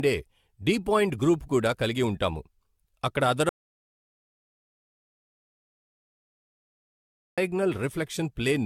ఉండే D point group కూడా కలిగి ఉంటాము. అక్కడ అదనపు డయాగోనల్ రిఫ్లెక్షన్ ప్లేన్